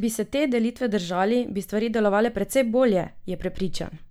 bi se te delitve držali, bi stvari delovale precej bolje, je prepričan.